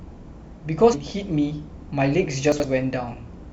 because hit me my legs just went down